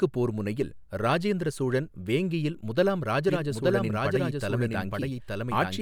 போர்முனையில், ராஜேந்திர சோழன் வேங்கியில் முதலாம் ராஜராஜ சோழனின் படையைத் தலைமை தாங்கி,